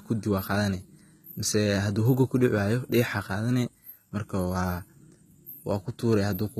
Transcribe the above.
kuudi waa qadaane maseh haduu hogaa kuu dicii waayo dhagaaxa qadaane markaa waa kuu tuure haduu